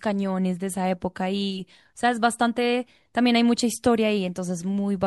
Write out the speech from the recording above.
cañones de esa época y, o sea, es bastante, también hay mucha historia ahí, entonces muy